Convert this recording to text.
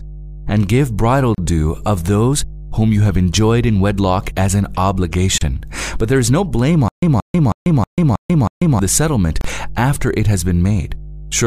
And give bridal due of those whom you have enjoyed in wedlock as an obligation. But there is no blame on the settlement after it has been made.